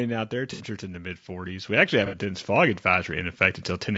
out there. Temperatures in the mid 40s. We actually have dense fog advisory in effect until 10